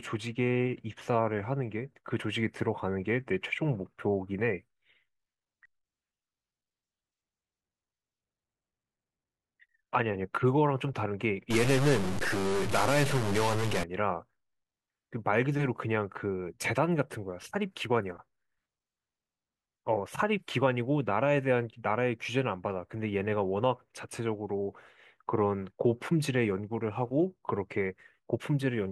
조직에 입사를 하는 게 그 조직에 들어가는 게 내 최종 목표긴 해. 아니, 아니, 그거랑 좀 다른 게, 얘네는 그, 나라에서 운영하는 게 아니라, 그 말 그대로 그냥 그, 재단 같은 거야. 사립기관이야. 어, 사립기관이고, 나라에 대한, 나라의 규제는 안 받아. 근데 얘네가 워낙 자체적으로 그런 고품질의 연구를 하고, 그렇게 고품질의